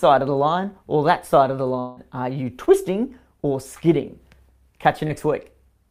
side of the line or that side of the line? Are you twisting or skidding? Catch you next week.